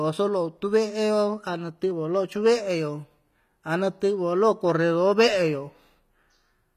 vasu lo'o tuve'e‑yo a natɨ'vɨ‑yo lo'o chuve'e‑yo a natɨ'vɨ‑yo lo'o koredor ve'e‑yo